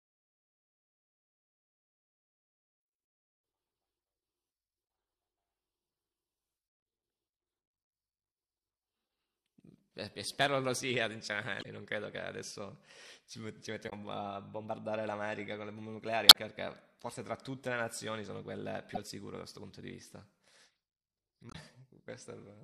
Eh, E spero lo sia, sinceramente. Io non credo che adesso ci, met- ci mettiamo a bombardare l'America con le bombe nucleari, anche perché forse tra tutte le nazioni sono quelle più al sicuro da questo punto di vista. Ma questo è vero.